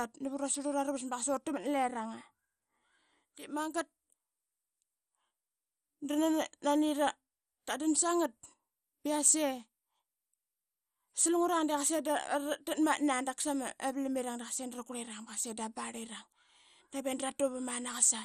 navara slura rlavas ba qasa takmat narenga. Dep mangat danani ratdan sangat bias ee slurangra de qase dratmatna dap qasa mavalirang de qasa da rakurirang ba qase dama barlirang dap ee dratuvam aa naqas